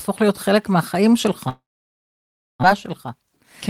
יהפוך להיות חלק מהחיים שלך, שלך.